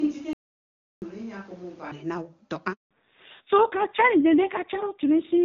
in tete nu re yer koo obari dor án sóó numa ka chari teru sioo,